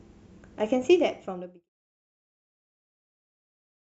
I can see that from the beginning and it's probably harder for others to